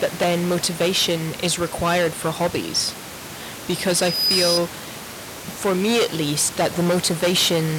that then motivation is required for hobbies because I feel for me at least that the motivation